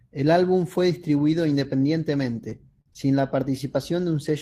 El álbum fue distribuido independientemente, sin la participación de un sello